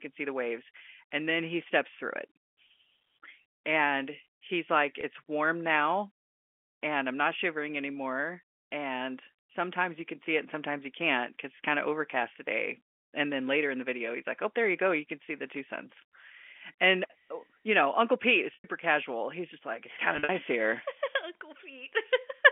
can see the waves. And then he steps through it. And he's like, it's warm now and I'm not shivering anymore. And sometimes you can see it and sometimes you can't because it's kind of overcast today. And then later in the video, he's like, oh, there you go. You can see the two suns. And oh, you know, Uncle Pete is super casual. He's just like, it's kind of nice here. Uncle Pete.